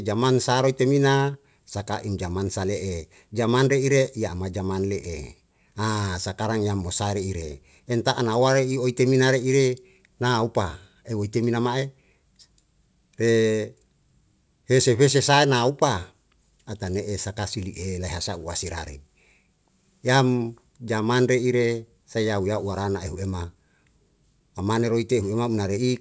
jaman sa re eteimina saka im jaman sa le'e jaman re ire ya'ma jaman le'e sakarang ya mosa re'ire enta ana ware i oetemina re ire na a upa, eu ite mina ma'e hese hese sae na upa ata ne'e saka sili e leha sa uasi rare yam jaman re'ire sa yau ya'u warana ehu ema amane ro ite hu emamna remi